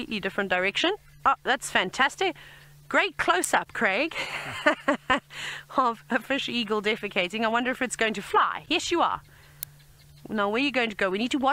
different direction oh that's fantastic great close-up Craig of a fish eagle defecating I wonder if it's going to fly yes you are now where are you going to go we need to watch